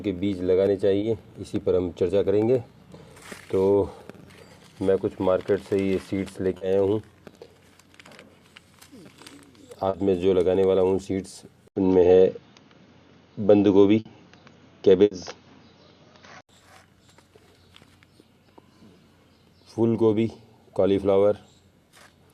के बीज लगाने चाहिए इसी पर हम चर्चा करेंगे तो मैं कुछ मार्केट से ये सीड्स लेके आया हूं आज मैं जो लगाने वाला हूं सीड्स उनमें है बंद गोभी कैबेज फूल गोभी कॉलीफ्लावर